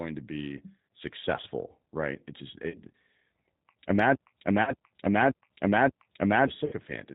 going to be successful, right? It's just it. Imagine a sycophant to